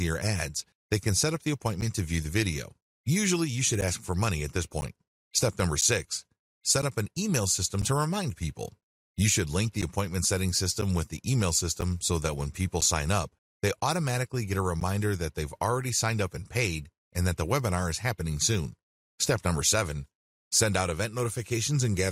your ads, they can set up the appointment to view the video. Usually you should ask for money at this point. Step number six, set up an email system to remind people. You should link the appointment setting system with the email system so that when people sign up, they automatically get a reminder that they've already signed up and paid and that the webinar is happening soon. Step number seven, send out event notifications and gather